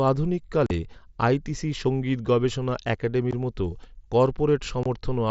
আধুনিক কালে, আই.টি.সি সঙ্গীত গবেষণা একাডেমির মতো কর্পোরেট সমর্থনও